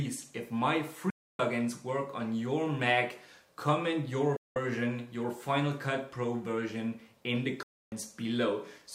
if my free plugins work on your Mac, comment your version, your Final Cut Pro version in the comments below so